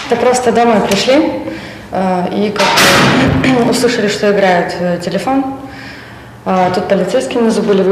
Та просто домой прийшли і э, услышали, що грають э, телефон. А, тут полицейские меня забыли,